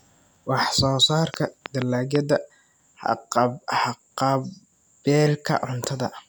Wax-soo-saarka dalagyada haqab-beelka cuntada.